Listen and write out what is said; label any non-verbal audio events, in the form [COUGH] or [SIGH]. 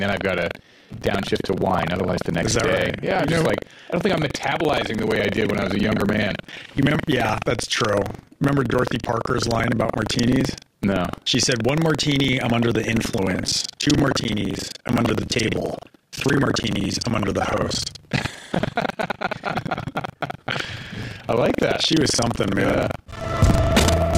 then I've got to downshift to wine. Otherwise, the next day. Right? Yeah, I'm you just know, like, I don't think I'm metabolizing the way I did when I was a younger man. You remember? Yeah, that's true. Remember Dorothy Parker's line about martinis? No. She said, one martini, I'm under the influence. Two martinis, I'm under the table. Three martinis, I'm under the host. [LAUGHS] [LAUGHS] I like that. She was something, man. Yeah.